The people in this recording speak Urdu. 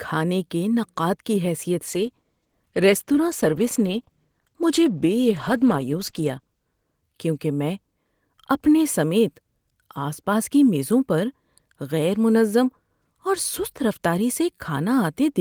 ‏کھانے کے نقاد کی حیثیت سے، ریستوراں سروس نے مجھے بے حد مایوس کیا کیونکہ میں اپنے سمیت آس پاس کی میزوں پر غیر منظم اور سست رفتاری سے کھانا آتے